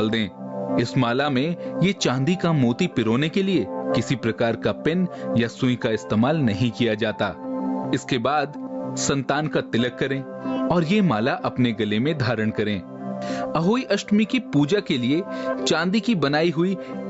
दें इस माला में ये चांदी का मोती पिरोने के लिए किसी प्रकार का पेन या सुई का इस्तेमाल नहीं किया जाता इसके बाद संतान का तिलक करें और ये माला अपने गले में धारण करें अहोई अष्टमी की पूजा के लिए चांदी की बनाई हुई